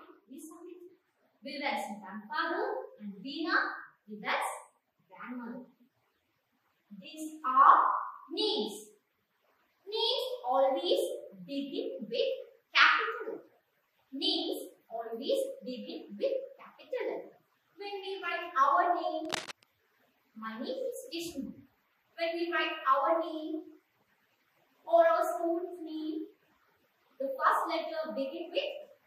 Amit. Vivan's grandfather and Veena, Vivan's grandmother. These are names. Names always begin with Names always begin with capital letter. When we write our name, my name is Vishnu. When we write our name or our school's name, the first letter begin with